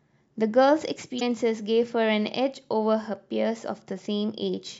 the girl's experiences gave her an edge over her peers of the same age